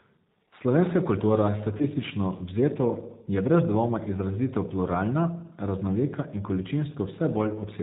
Slovenska kultura, statistično vzeto, je brez dvoma izrazito pluralna, raznolika in količinsko vse bolj